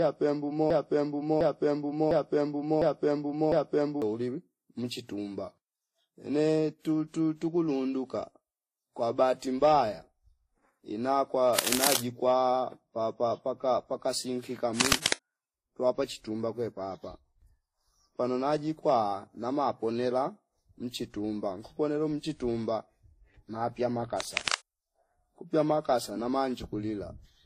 Iya uliwi mchitumba ene tu- tu- tukuluunduka kwa bahati mbaya inakwa inajikwa papa paka- paka- paka singiki kamwi luwa pachitumba kwe papa pano na jikwa nama ponela mchitumba nkukonelo mchitumba mapia makasa kupya makasa namnchukulila